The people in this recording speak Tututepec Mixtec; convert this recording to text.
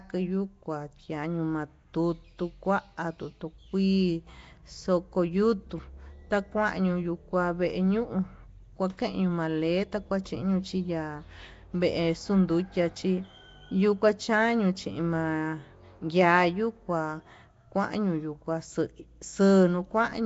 kii yuu, kuachianu ma'a tutu kua atoko kuii xoko yutuu, takuayu nakua vee ñuu kuakeñu maleta kuakeñu chiya'á vee xunduchia chí yuu kua chañio chi ma'a yayukua kuañuu yukaxei, xoñu kuañu